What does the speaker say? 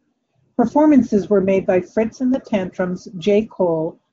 Performances were made by: Fitz and The Tantrums, J. Cole,